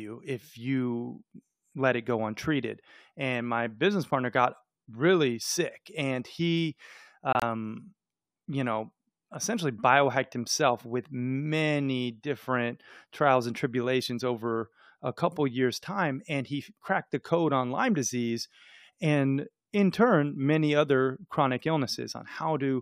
you if you let it go untreated. And my business partner got really sick and he, um, you know, essentially biohacked himself with many different trials and tribulations over a couple years' time. And he cracked the code on Lyme disease and in turn many other chronic illnesses on how to